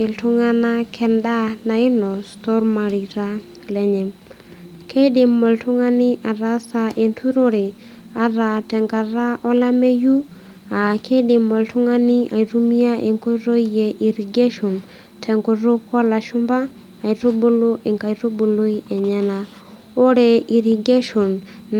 iltung'anak endaa nainos tormareita lenye keidim oltung'ani ataasa enturore ata tenkata olameyu akeidim oltung'ani aitumia enkoitoi e irrigation tenkutuk olashumpa aitubulu enkaitubului enyenak ore irrigation